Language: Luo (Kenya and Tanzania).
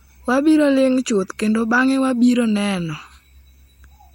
Wabiro ling’ chuth kendo bang’e wabiro neno''.